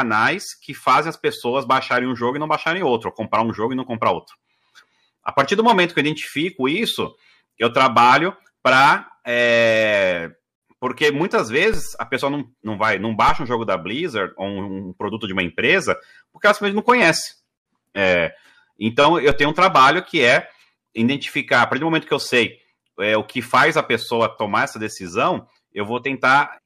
canais que fazem as pessoas baixarem um jogo e não baixarem outro, ou comprar um jogo e não comprar outro. A partir do momento que eu identifico isso, eu trabalho para é, eh, porque muitas vezes a pessoa não, não vai, não baixa um jogo da Blizzard ou um, um produto de uma empresa, porque ela simplesmente não conhece. É, então eu tenho um trabalho que é identificar, a partir do momento que eu sei é, o que faz a pessoa tomar essa decisão, eu vou tentar